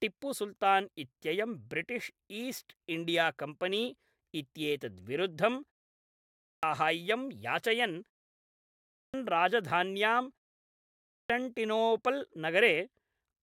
टिप्पुसुल्तान् इत्ययं British east India Company इत्येतद्विरुद्धं त्वरितसाहाय्यं याचयन् ओटोमन्राजधान्यां कान्स्टन्टिनोपल्नगरे